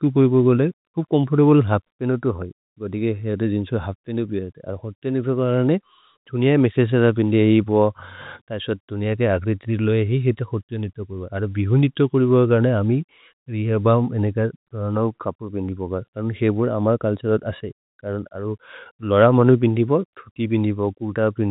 कोई बोला गला, फुफ कौमफोरेबोल हाफ़ पेनो तो हाई, गो दिगे हाफ़ पेनो बियारते, और हाफ़ पेनो बियारते कारण है। तुनिया के मिखेला पिंड़ी यही बोला, ताइसर तुनिया के आगरितरी लोय ही ही ही ताइसर हाफ़ पेनो बियारते कारण है। आरो बिहुन निर्टो करी बोला, कारण आमी, निर्टो करी